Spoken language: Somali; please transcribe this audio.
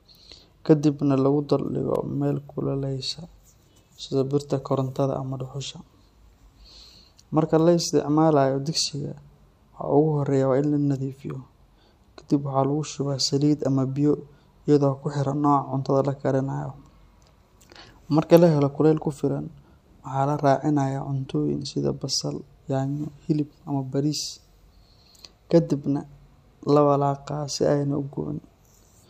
ka dibna lagu dul dhigo meel kuleylaysa sida birta korontada ama dhuxusha. Marka la isticmaalayo digsiga, waxa ugu horeeya waa in la nadiifiyo. Kadib waxaa lagu shubaa saliid ama biyo iyadoo kuxiran nooca cuntada la karinayo. Marka la helo kulayl ku filan, waxa la raacinayaa cuntooyinka sida basal, yaanyo, hilib ama bariis, kadibna la walaaqaa si aanay u gubin.